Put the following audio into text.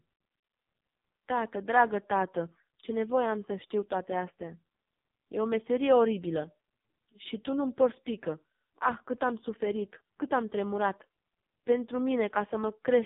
Tată, dragă tată, ce nevoie am să știu toate astea. E o meserie oribilă. Și tu nu-mi porți pică. Ah, cât am suferit, cât am tremurat. Pentru mine, ca să mă creșteți,